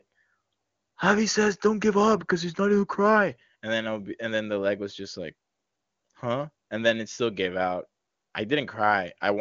javi says don't give up because he's not gonna cry and then i'll be and then the leg was just like huh and then it still gave out i didn't cry i